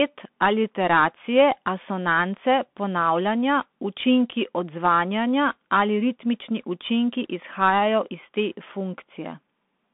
aliteracije, asonance, ponavljanja, učinki odzvanjanja ali ritmični učinki izhajajo iz te funkcije.